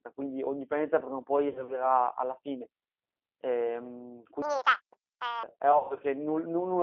quindi ogni pianeta prima o poi arriverà alla fine. Ehm, quindi, cioè, eh, è ovvio che nul- nu- nulla